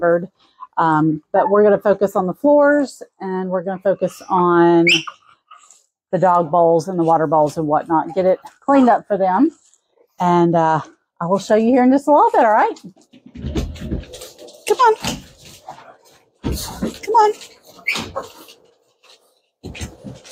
covered. Um, but we're going to focus on the floors and we're going to focus on the dog bowls and the water bowls and whatnot. Get it cleaned up for them. And uh, I will show you here in just a little bit, all right? Come on. Come on. Come